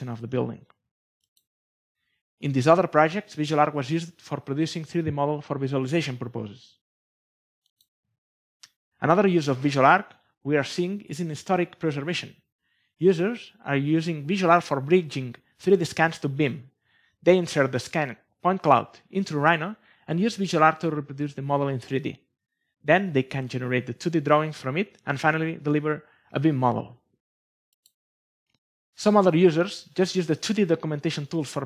of the building. In these other projects, VisualARQ was used for producing 3D model for visualization purposes. Another use of VisualARQ we are seeing is in historic preservation, Users are using VisualARQ for bridging 3D scans to BIM. They insert the scan point cloud into Rhino and use VisualARQ to reproduce the model in 3D. Then they can generate the 2D drawings from it and finally deliver a BIM model. Some other users just use the 2D documentation tools for